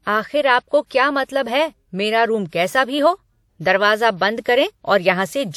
आख़िर आपको क्या मतलब है, मेरा रूम कैसा भी हो? दरवाज़ा बंद करें और यहां से